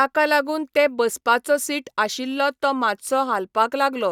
ताका लागून ते बसपाचो सीट आशिल्लो तो मातसो हालपाक लागलो.